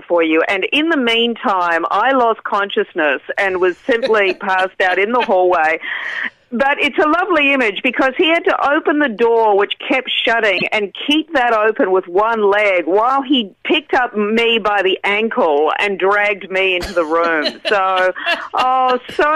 for you. And in the meantime, I lost consciousness and was simply passed out in the hallway. But it's a lovely image because he had to open the door, which kept shutting, and keep that open with one leg while he picked up me by the ankle and dragged me into the room. so, oh, so